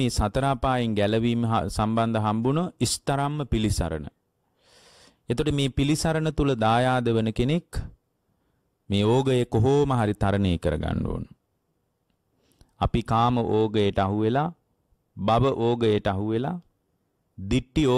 මේ සතර අපායෙන් ගැලවීම සම්බන්ධ හම්බුණ ස්තරම්ම පිලිසරණ. එතකොට මේ පිලිසරණ තුල දායාද වෙන කෙනෙක් මේ ඕගය කොහොම හරි තරණය කරගන්න ඕන. අපි කාම ඕගයට අහුවෙලා, භව ඕගයට අහුවෙලා, දිට්ටි